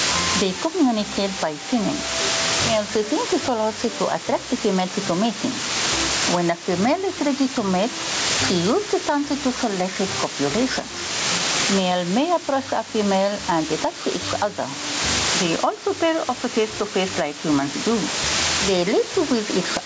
They communicate by singing. Males sing solos to attract females to mating. When a female is ready to mate, she uses the tongue to solicit copulations. Male may approach a female and touch each other. They also pair off face to face like humans do. They live with each